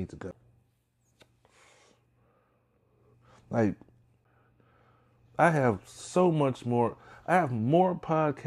to go. Like, I have so much more. I have more